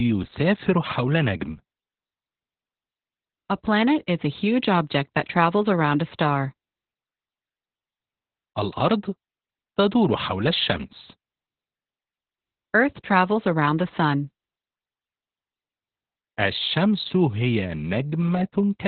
يسافر حول نجم A planet is a huge object that travels around a star. الأرض تدور حول الشمس. Earth travels around the sun. الشمس هي نجمة